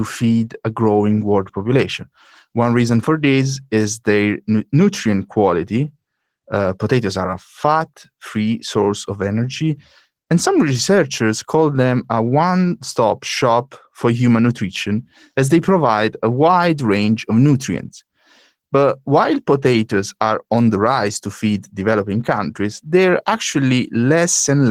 feed a growing world population. One reason for this is their n- nutrient quality. Uh, potatoes are a fat free source of energy, and some researchers call them a one stop shop for human nutrition as they provide a wide range of nutrients. But while potatoes are on the rise to feed developing countries, they're actually less and